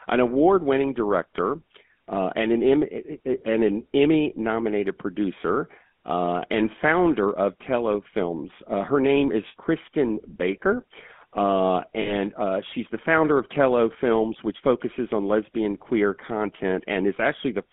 an award-winning director uh, and an, M- and an Emmy-nominated producer uh, and founder of Tello Films. Uh, her name is Christin Baker. Uh, and uh, she's the founder of Tello Films, which focuses on lesbian queer content and is actually the